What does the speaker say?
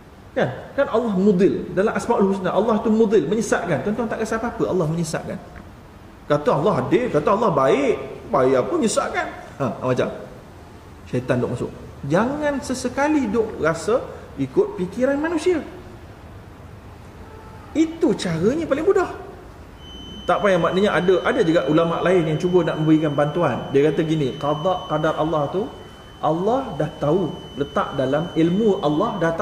kan kan Allah mudil dalam asmaul husna Allah tu mudil menyesatkan tuan-tuan tak rasa apa-apa Allah menyesatkan kata Allah adil kata Allah baik baik apa menyesatkan ha macam syaitan duk masuk jangan sesekali duk rasa ikut fikiran manusia. Itu caranya paling mudah. Tak payah maknanya ada ada juga ulama lain yang cuba nak memberikan bantuan. Dia kata gini, qada qadar Allah tu Allah dah tahu letak dalam ilmu Allah dah